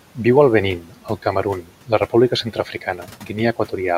Viu al Benín, el Camerun, la República Centreafricana, Guinea Equatorial,